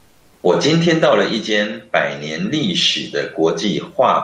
我今天到了一間百年歷史的國際化